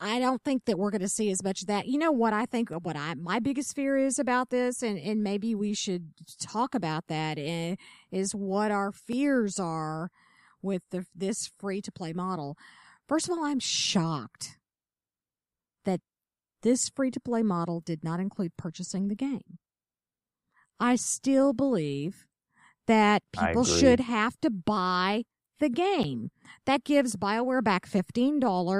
I don't think that we're going to see as much of that. You know what I think, what I, my biggest fear is about this, and, and maybe we should talk about that eh, is what our fears are with the, this free to play model. First of all, I'm shocked that this free to play model did not include purchasing the game. I still believe that people should have to buy the game. That gives BioWare back $15